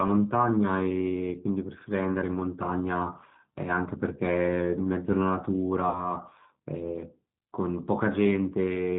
montagna e quindi preferirei andare in montagna eh, anche perché in mezzo alla natura, eh, con poca gente,